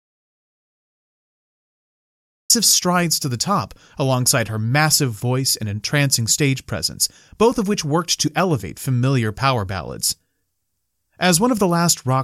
massive strides to the top, alongside her massive voice and entrancing stage presence, both of which worked to elevate familiar power ballads. As one of the last rock